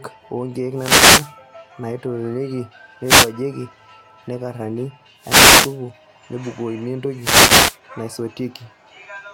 oonkiek naanana neitokitokieki, neirowuajieki, neikaranki enaa supu nebukoini entoki naisotieki.